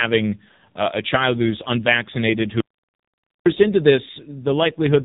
having uh, a child who's unvaccinated who, years into this, the likelihood